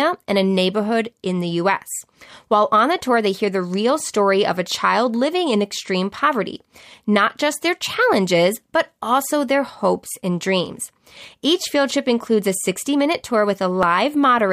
and a neighborhood in the US. While on the tour, they hear the real story of a child living in extreme poverty, not just their challenges, but also their hopes and dreams. Each field trip includes a 60 minute tour with a live moderator,